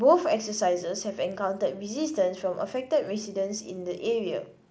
both exercises have encountered resistance from affected residents in the area